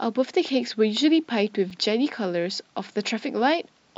our birthday cakes were usually piped with jelly colours of the traffic light